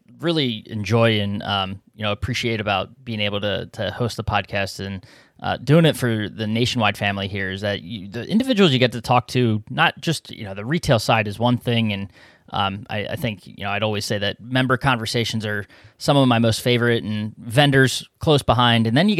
really enjoy and um, you know appreciate about being able to to host the podcast and uh, doing it for the nationwide family here is that you, the individuals you get to talk to, not just you know the retail side is one thing, and um, I, I, think you know I'd always say that member conversations are some of my most favorite, and vendors close behind, and then you